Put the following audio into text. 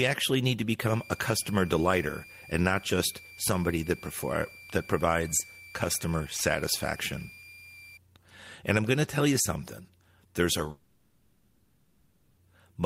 actually need to become a customer delighter and not just somebody that, prefer- that provides customer satisfaction. And I'm going to tell you something. There's a